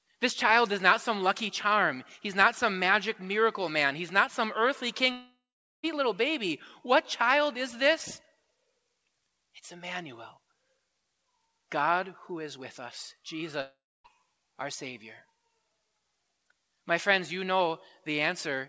This child is not some lucky charm. He's not some magic miracle man. He's not some earthly king sweet little baby. What child is this? It's Emmanuel, God who is with us, Jesus, our Savior. My friends, you know the answer